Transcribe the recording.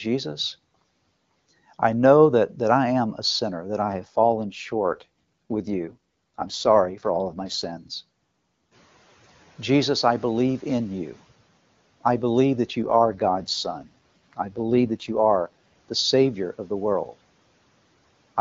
Jesus, I know that, that I am a sinner, that I have fallen short with you. I'm sorry for all of my sins. Jesus, I believe in you. I believe that you are God's Son. I believe that you are the Savior of the world.